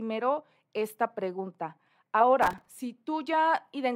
primero esta pregunta. Ahora, si tú ya